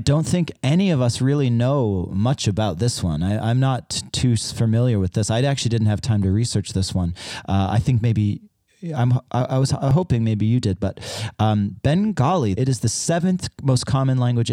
don't think any of us really know much about this one. I, am not too familiar with this. I actually didn't have time to research this one. Uh, I think maybe I'm, I, was hoping maybe you did, but um, Bengali, it is the seventh most common language